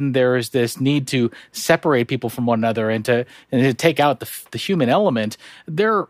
there is this need to separate people from one another and to and to take out the, the human element, they're